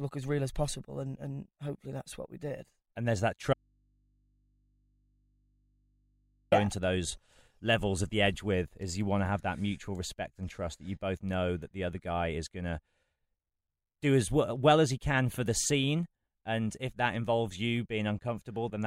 look as real as possible, and, and hopefully that's what we did. And there's that trust going yeah. to those levels of the edge with? Is you want to have that mutual respect and trust that you both know that the other guy is going to do as well as he can for the scene, and if that involves you being uncomfortable, then